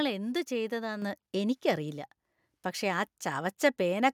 എന്തു ചെയ്തതതാന്ന്എനിക്കറിയില്ല, പക്ഷേ ആ ചവച്ച പേന